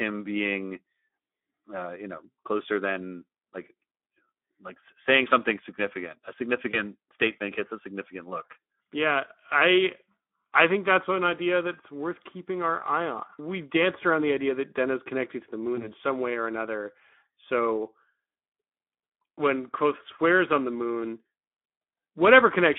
him being, uh, you know, closer than like like saying something significant. A significant statement gets a significant look. Yeah, I I think that's an idea that's worth keeping our eye on. we danced around the idea that Denna's connected to the moon some way or another. So when Kvothe swears on the moon, whatever connection